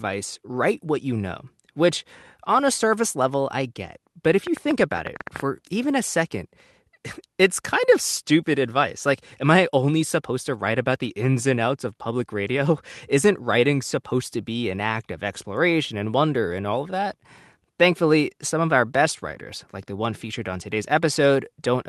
advice write what you know, which on a surface level I get. But if you think about it for even a second, it's kind of stupid advice. Like, am I only supposed to write about the ins and outs of public radio? Isn't writing supposed to be an act of exploration and wonder and all of that? Thankfully, some of our best writers, like the one featured on today's episode, don't